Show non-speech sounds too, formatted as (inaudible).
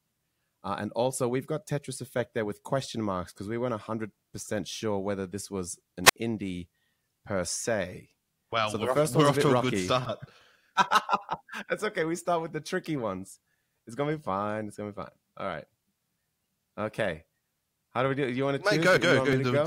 Uh, and also, we've got Tetris Effect there with question marks because we weren't 100% sure whether this was an indie per se. Wow, so the first off, one's we're off a to rocky. a good start. (laughs) That's okay. We start with the tricky ones. It's gonna be fine. It's gonna be fine. All right. Okay. How do we do? It? You want to Mate, go? Go. Go. The, go.